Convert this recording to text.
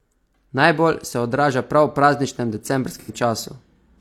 Najbolj se odraža prav v prazničnem decembrskem času.